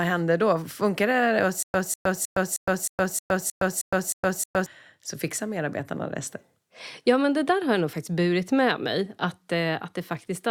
händer då? Funkar det att se så fixar medarbetarna resten? Ja, men det där har jag nog faktiskt burit med mig. Att, eh, att det faktiskt